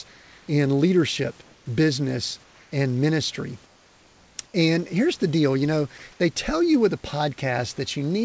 in leadership business, and ministry. And here's the deal you know, they tell you with a podcast that you need